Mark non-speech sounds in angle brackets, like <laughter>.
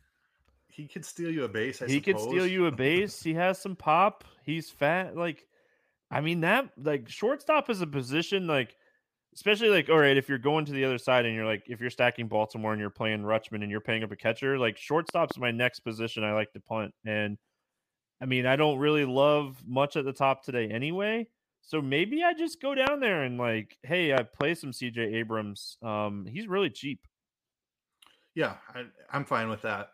<laughs> he could steal you a base. I he suppose. could steal you a base. <laughs> he has some pop. He's fat. Like, I mean that like shortstop is a position like, especially like all right if you're going to the other side and you're like if you're stacking Baltimore and you're playing Rutschman and you're paying up a catcher like shortstop's my next position I like to punt and. I mean, I don't really love much at the top today anyway. So maybe I just go down there and like, hey, I play some CJ Abrams. Um, he's really cheap. Yeah, I, am fine with that.